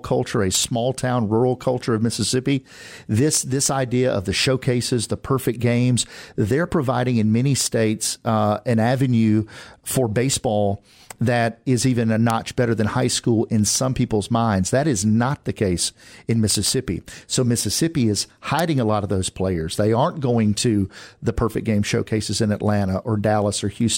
culture, a small town, rural culture of Mississippi. This this idea of the showcases, the perfect games, they're providing in many states uh, an avenue for baseball that is even a notch better than high school in some people's minds. That is not the case in Mississippi. So Mississippi is hiding a lot of those players. They aren't going to the perfect game showcases in Atlanta or Dallas or Houston